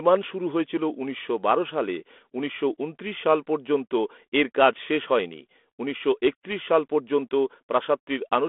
নির্মাণ শুরু হয়েছিল উনিশশো বারো সালে, উনিশশো ঊনত্রিশ সাল পর্যন্ত এর কাজ শেষ হয়নি; উনিশশো একত্রিশ সাল পর্যন্ত প্রাসাদটির